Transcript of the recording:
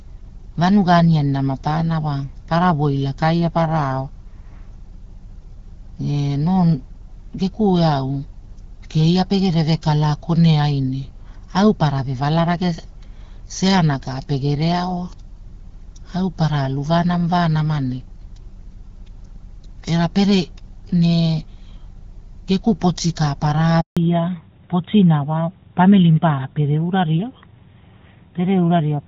Vanua aniani na mapararana wa, para woi lakaia ne para ao. Ne noo geku eau, keia pegereve kalaa kone ai, ne au parave vala rage ceana ka pegere aoa. Au para alu vaa nama vaa nama ne, era pere ne, geku poti ka para apia, poti wa pamili maparana pere uraria wa, pere ura ria